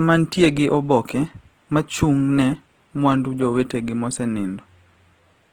mantie gi oboke ma chung` ne mwandu jowetegi mosenindo